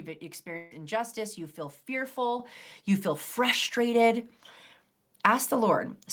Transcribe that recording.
you've experienced injustice you feel fearful you feel frustrated ask the lord